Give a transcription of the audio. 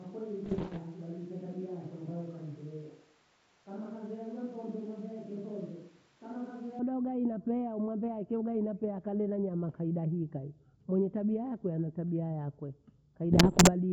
Kwakeli mtu ukaba kubadilisha tabia yakwa ambayo ukaizoea. Kama kazoea unywa pombe umwambie aache pombe, kama kazoea ula ugali na pea umwambie aachae ugali pea akale na nyama kaida hii kai. Mwenye tabia yake ana tabia yakwe kaida hakubadilika